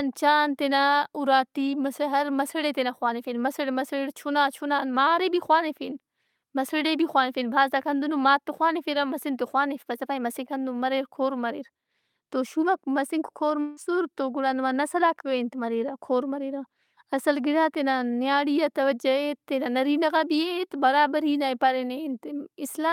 چان تینا اُڑا ٹی مَسہ- ہر مسڑ ئے تینا خوانفن۔ مسڑ مسڑ، چنا چنا، مار ئے بھی خوانفن، مسڑ ئے بھی خوانفن۔ بھازاک ہندن او مارت ئے خوانفرہ، مسنت ئے خوانفپسہ، پائہہ مسنک ہندن مریر کُور مریر۔ تو شُوماک مسنک کور مسرتو گڑا نما نسلاک ئے انت مریرہ کور مریرہ۔ اصل گڑا تینا نیاڑی آ توجہ ایت۔ تینا نرینہ غا بھی ایت۔ برابری نا ئے پارینے ئے انت اسلام